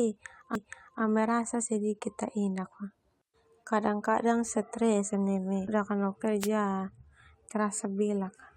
au merasa sedikit ta enak fa. Kadang-kadang setres ah neme sodak na no kerja terasa belak ka.